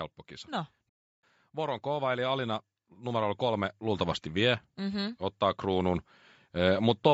helppo kisa. No. Voron kova, eli Alina numero kolme luultavasti vie, mm-hmm. ottaa kruunun. Mutta top